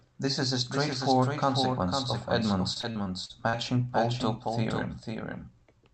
This is a straightforward consequence of Edmonds' matching polytope theorem.